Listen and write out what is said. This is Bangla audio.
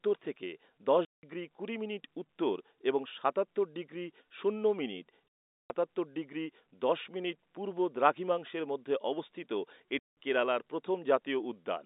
উত্তর থেকে দশ ডিগ্রি কুড়ি মিনিট উত্তর এবং সাতাত্তর ডিগ্রি শূন্য মিনিট সাতাত্তর ডিগ্রি দশ মিনিট পূর্ব দ্রাঘিমাংশের মধ্যে অবস্থিত, কেরালার প্রথম জাতীয় উদ্যান।